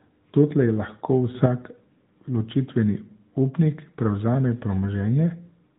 Dotlej lahko vsak ločitveni upnik prevzame premoženje,